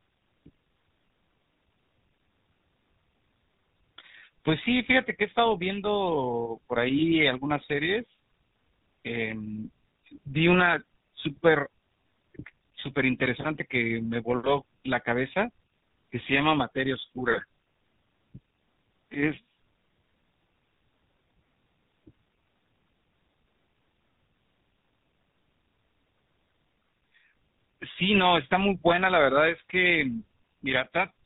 Pues sí, fíjate que he estado viendo por ahí algunas series. Em, vi una súper, súper interesante que me voló la cabeza, que se llama Materia Oscura. Es, sí, no, está muy buena. La verdad es que, mira, tra-